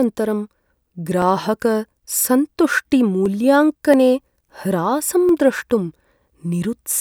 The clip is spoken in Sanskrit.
ग्राहकसन्तुष्टिमूल्याङ्कने ह्रासं द्रष्टुं